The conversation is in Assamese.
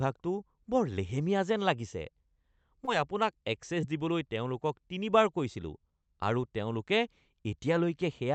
বিভাগটো বৰ লেহেমীয়া যেন লাগিছে। মই আপোনাক এক্সেছ দিবলৈ তেওঁলোকক তিনিবাৰ কৈছিলোঁ আৰু তেওঁলোকে এতিয়ালৈকে সেয়া